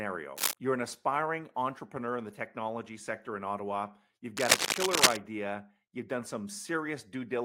scenario. You're an aspiring entrepreneur in the technology sector in Ottawa. You've got a killer idea. You've done some serious due